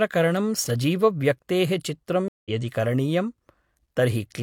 चित्रकरणं सजीवव्यक्तेः चित्रं यदि करणीयं तर्हि